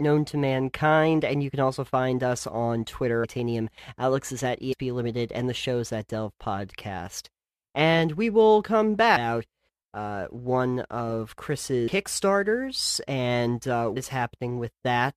known to mankind, and you can also find us on Twitter. Citanium, Alex is at EXP Limited, and the show's at Delve Podcast. And we will come back about uh, one of Chris's Kickstarters and uh, what is happening with that.